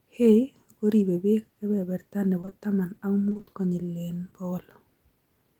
Hay koribe beek kebeberta nebo taman ak muut kenyilee bokol